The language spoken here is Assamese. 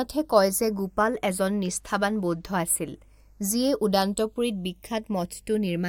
কয় যে, গোপাল এজন নিষ্ঠাবান বৌদ্ধ আছিল, যিয়ে ওদান্তপুৰীত বিখ্যাত মঠটো নিৰ্মাণ